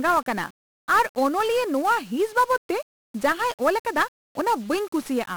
ᱨᱟᱸᱜᱟᱣ ᱟᱠᱟᱱᱟ ᱟᱨ ᱚᱱᱚᱞᱤᱭᱟᱹ ᱱᱚᱣᱟ ᱦᱤᱸᱥ ᱵᱟᱵᱚᱫᱛᱮ ᱡᱟᱦᱟᱭ ᱚᱞᱟᱠᱟᱫᱟ ᱚᱱᱟ ᱵᱟᱹᱧ ᱠᱩᱥᱤᱭᱟᱜᱼᱟ